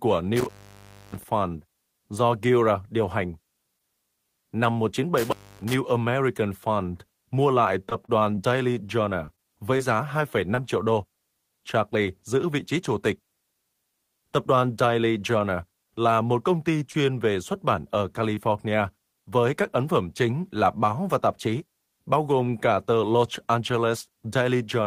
của New Fund do Gilra điều hành. Năm 1977, New American Fund mua lại tập đoàn Daily Journal với giá 2,5 triệu đô. Charlie giữ vị trí chủ tịch. Tập đoàn Daily Journal là một công ty chuyên về xuất bản ở California với các ấn phẩm chính là báo và tạp chí bao gồm cả tờ Los Angeles Daily Journal